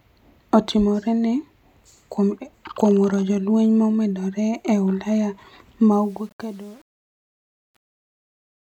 otimoreno kuom oro jolweniy momedore e Ulaya ma ugwe